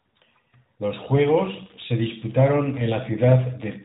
Los juegos se disputaron en la ciudad de